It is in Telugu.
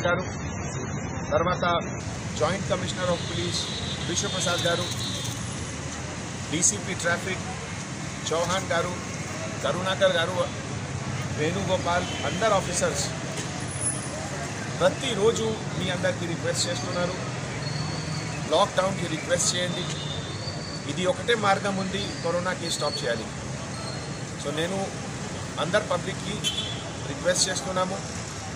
గారు తరువాత జాయింట్ కమిషనర్ ఆఫ్ పోలీస్ విశ్వ ప్రసాద్ గారు డీసీపీ ట్రాఫిక్ चौहान గారు జరుణాకర్ గారు రేణుగోపాల్ అnder officers ప్రతిరోజు మీ అందరికీ రిక్వెస్ట్ చేస్తున్నారు లాక్డౌన్కి రిక్వెస్ట్ చేయండి ఇది ఒకటే మార్గం ఉంది కరోనాకి స్టాప్ చేయాలి సో నేను అందరు పబ్లిక్కి రిక్వెస్ట్ చేస్తున్నాము